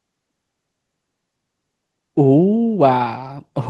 Uva,